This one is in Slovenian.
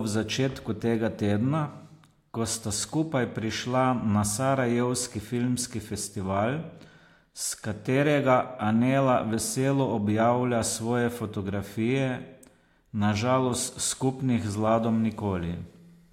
v začetku tega tedna, ko sta skupaj prišla na sarajevski filmski festival, s katerega Anela veselo objavlja svoje fotografije, na žalost skupnih z Ladom nikoli.